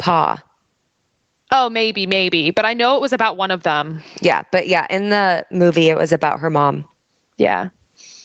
grandpa. Oh, maybe, maybe, but I know it was about one of them. Yeah, but yeah, in the movie, it was about her mom. Yeah.